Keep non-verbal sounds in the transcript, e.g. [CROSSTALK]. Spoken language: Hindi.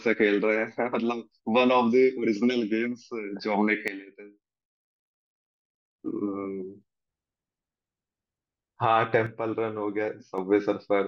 से खेल रहे हैं [LAUGHS] मतलब one of the original games जो हमने खेले थे हम्म। हाँ टेम्पल रन हो गया सबवे सर्फर